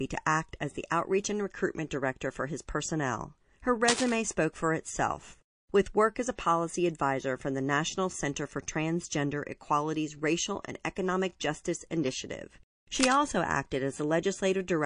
to act as the outreach and recruitment director for his personnel. Her resume spoke for itself. With work as a policy advisor for the National Center for Transgender Equality's Racial and Economic Justice Initiative, she also acted as the legislative